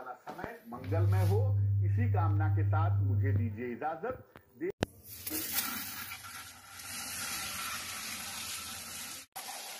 समय मंगलमय हो इसी कामना के साथ मुझे दीजिए इजाजत